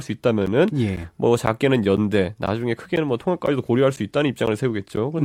수 있다면은 예. 뭐 작게는 연대, 나중에 크게는 뭐 통합까지도 고려할 수 있다는 입장을 세우겠죠. 그런데